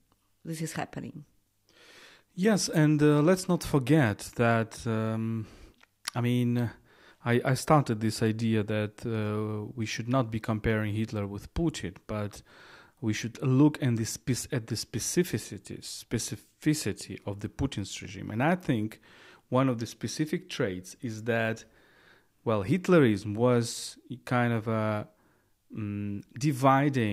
this is happening. Yes, and uh, let's not forget that. Um, I mean, I, started this idea that uh, we should not be comparing Hitler with Putin, but we should look at the, spe- at the specificity, specificity of the Putin's regime. And I think one of the specific traits is that, well, Hitlerism was kind of a um, dividing